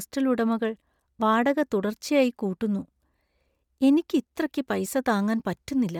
hostel ഉടമകൾ വാടക തുടർച്ചയായി കൂട്ടുന്നു , എനിക്ക് ഇത്രക്ക് പൈസ താങ്ങാൻ പറ്റുന്നില്ല